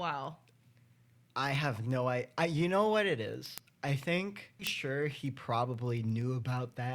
while i have no I, I you know what it is i think sure he probably knew about that